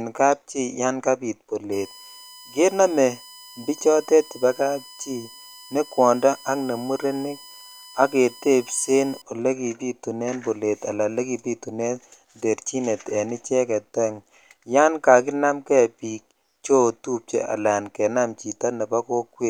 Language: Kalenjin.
kachi yan kabit bolet kenome chotet chebo kappchi ne kwondo ak murenik ak ketepsen olekibitun bolet ala olekibitun terchinet en icheket ong yan kakinam kei bik cheotuche al bik chebo kokwet